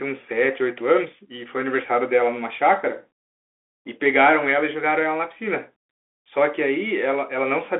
ter uns 7 8 anos, e foi aniversário dela numa chácara, e pegaram ela e jogaram ela na piscina. Só que aí ela, ela não sabia